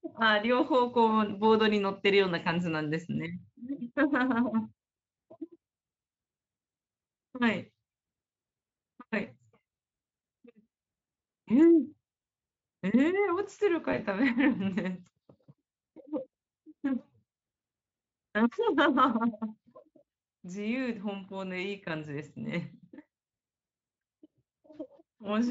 あ、両方こう、ボードに乗ってるような感じなんですね。はい、はい。えー、えー落ちてる貝食べれるんです。自由奔放でいい感じですね。面